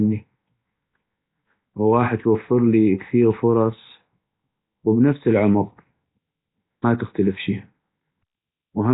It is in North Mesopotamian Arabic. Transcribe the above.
مني ، وغاح توفرلي كثيغ فرص وبنفس العمغ ما تختلف شي ،